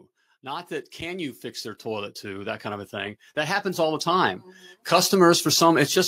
Not that can you fix their toilet too, that kind of a thing. That happens all the time. Mm-hmm. Customers, for some, it's just